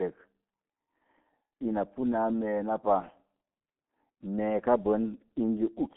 ipu naa mee na pa mee ka bon uki